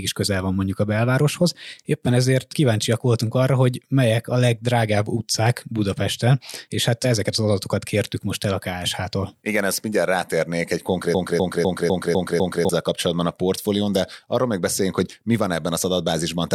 közel van mondjuk a belvároshoz. Éppen ezért kíváncsiak voltunk arra, hogy melyek a legdrágább utcák Budapesten, és hát ezeket az adatokat kértük most el a KSH-tól. Igen, ezt mindjárt rátérnék egy konkrét ezzel kapcsolatban a portfólión, de arról még beszéljünk, hogy mi van ebben az adatbázisban.